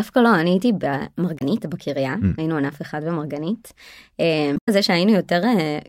דווקא לא אני הייתי במרגנית בקריה mm. היינו ענף אחד במרגנית אמ, זה שהיינו יותר